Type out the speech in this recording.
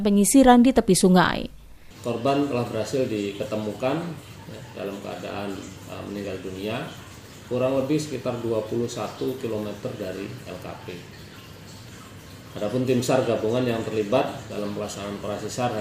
penyisiran di tepi sungai. Korban telah berhasil diketemukan ya, dalam keadaan e, meninggal dunia kurang lebih sekitar 21 km dari LKP. Adapun tim SAR gabungan yang terlibat dalam pelaksanaan operasi SAR